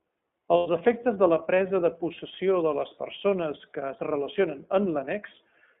Els efectes de la presa de possessió de les persones que es relacionen en l'annex